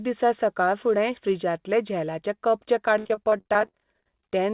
दिसा सकाळफुडें फ्रिजांतले झेलाचे कपचे काडचे पडटात